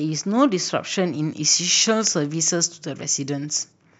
is no disruption in essential services to residents